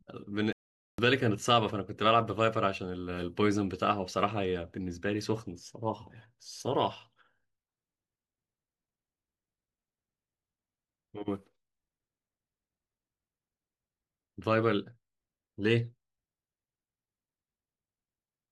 بن- بالنسبه لي كانت صعبه فانا كنت بلعب بفايبر عشان ال- البويزن بتاعها وبصراحه هي بالنسبه لي سخن الصراحه يعني الصراحه فايبر ليه